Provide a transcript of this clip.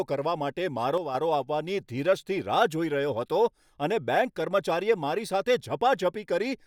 કરવા માટે મારો વારો આવવાની ધીરજથી રાહ જોઈ રહ્યો હતો અને બેંક કર્મચારીએ મારી સાથે ઝપાઝપી કરી,